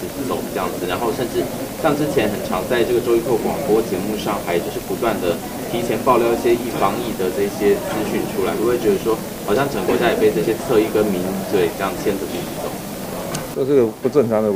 子走这样子。然后甚至像之前很常在这个周玉蔻广播节目上，还就是不断的提前爆料一些一方一的这些资讯出来。我会觉得说，好像整个国家也被这些侧翼跟名嘴这样牵着鼻子走？这是不正常的